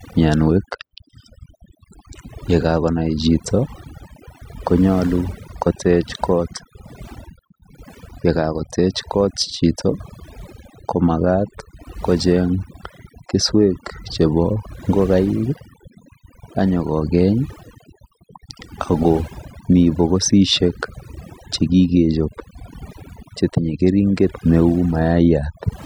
mionwek, yekakonai chito konyolu kotech kot yekakotech kot chito komakat kocheng keswek chebo ingokaik anyokokeny akomii bokisisiek chekikechob chetinye keringet cheu maiyat